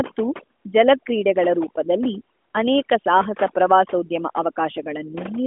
ಮತ್ತು ಜಲ ಕ್ರೀಡೆಗಳ ರೂಪದಲ್ಲಿ ಅನೇಕ ಸಾಹಸ ಪ್ರವಾಸೋದ್ಯಮ ಅವಕಾಶಗಳನ್ನು